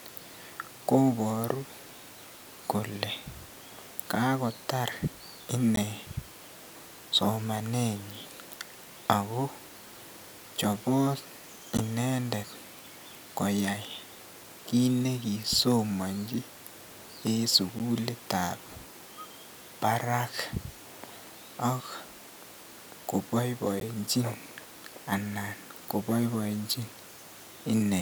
koboru kolee kakotar inee somanenyin ak ko chobot inendet koyai kiit nekisomonchi en sukulitab barak ak koboeboenchin anan koboeboenchin inee